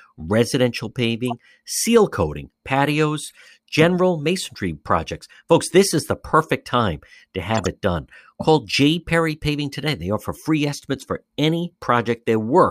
residential paving, seal coating, patios, general masonry projects. Folks, this is the perfect time to have it done. Call J. Perry Paving today. They offer free estimates for any project. Their work